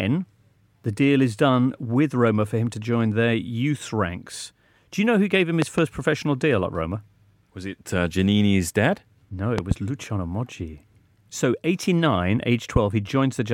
the deal is done with Roma for him to join their youth ranks. Do you know who gave him his first professional deal at Roma? Was it uh, Giannini's dad? No, it was Luciano Moggi. So, 89, age 12, he joins the